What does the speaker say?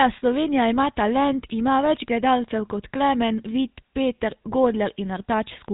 Slovenija ima talent ima več gledalcev kot Klemen, Vid, Peter, Godler in Artač